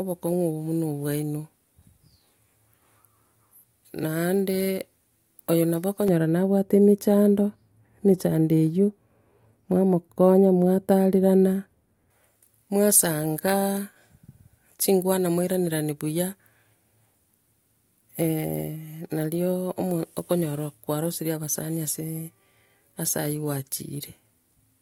obokong'u obwo buna obwaino. Naendee, oyo nabo okonyora na abwate emechando, emechando eywo, mwamokonya, mwatarerana, mwasanga, chinkwana mwairenarani buya nario omo- okonyora kwarosirie abasani ase aywo gwachire.